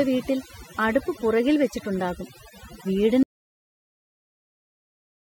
വീട്ടിൽ അടുപ്പ് പുറകിൽ വെച്ചിട്ടുണ്ടാകും. വീടിന്